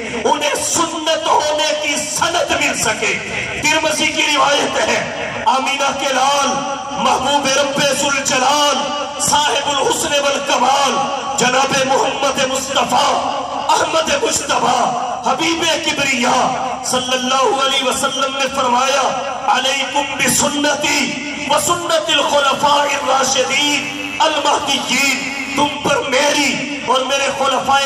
انہیں سنت ہونے کی سنت مل سکے ترمزی کی روایت ہے آمینہ کے لال محبوب رب ذوالجلال صاحب الحسن والکمال جناب محمد مصطفیٰ احمد مصطفیٰ حبیب کبریا صلی اللہ علیہ وسلم نے فرمایا علیکم بسنتی وسنت الخلفاء الراشدین المہدیین تم پر میری اور میرے خلفاء